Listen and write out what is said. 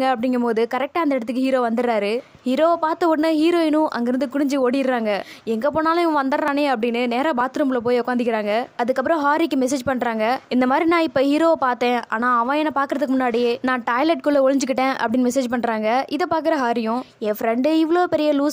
அப்படிங்கும் போது கரெக்டாக அந்த இடத்துக்கு ஹீரோ வந்துடுறாரு ஹீரோவை பார்த்த உடனே ஹீரோயினும் அங்கேருந்து குடிஞ்சு ஓடிடுறாங்க எங்கே போனாலும் இவன் வந்துடுறானே அப்படின்னு நேராக பாத்ரூமில் போய் உட்காந்துக்கிறாங்க அதுக்கப்புறம் ஹாரிக்கு மெசேஜ் பண்ணுறாங்க இந்த மாதிரி நான் இப்போ ஹீரோவை பார்த்தேன் ஆனால் அவன் என்னை பார்க்குறதுக்கு முன்னாடியே நான் டாய்லெட்குள்ளே ஒழிஞ்சிக்கிட்டேன் அப்படின்னு மெசேஜ் பண்ணுறாங்க இதை பார்க்குற ஹாரியும் என் ஃப்ரெண்டு இவ்வளோ பெரிய லூஸாக